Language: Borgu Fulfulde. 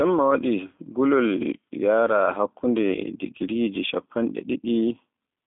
Jemma waɗi gulol e yaara hakkunde digiriji chappanɗe ɗiɗi